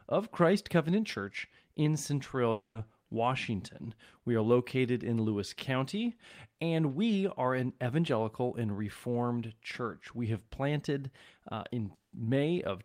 of Christ Covenant Church in Centralia, Washington. We are located in Lewis County, and we are an evangelical and reformed church. We have planted uh, in May of